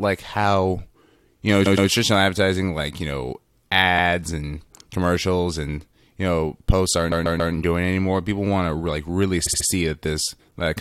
like how you know, traditional advertising like, you know, ads and commercials and, you know, posts aren't doing anymore. People want to like really see that this that